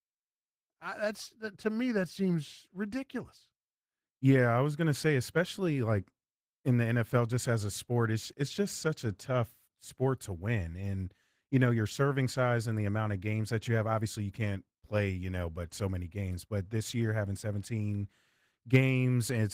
I, that's that, to me that seems ridiculous. Yeah, I was gonna say, especially like in the NFL, just as a sport, it's it's just such a tough sport to win, and you know your serving size and the amount of games that you have. Obviously, you can't play, you know, but so many games. But this year having 17 games, it's